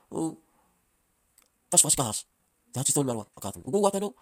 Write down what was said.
u paspas i ka has, ti hajitoun mea ru a katun. U gugua tanou,